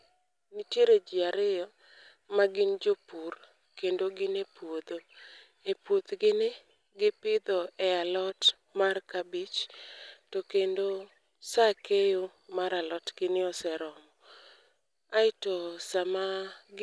nitiere ji ariyo magin jopur kendo gin e puodho. E puothgi ni, gi pidho e alot mar kabich to kendo sa keyo mar alotgi ne oseromo. Aeto sama